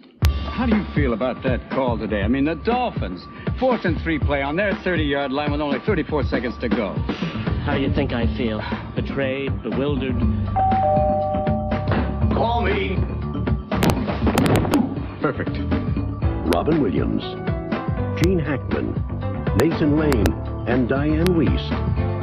how do you feel about that call today? I mean, the Dolphins, fourth and three play on their 30-yard line with only 34 seconds to go. How do you think I feel? Betrayed, bewildered? Call me. Perfect. Robin Williams, Gene Hackman, Nathan Lane, and Dianne Wiest